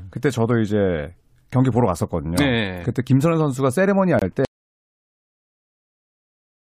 그때 저도 이제 경기 보러 갔었거든요. 네. 그때 김선현 선수가 세레머니 할 때